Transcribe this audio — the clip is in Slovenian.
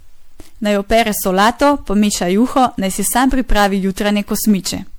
Naj opere solato, pomeša juho, naj si sam pripravi jutranje kosmiče.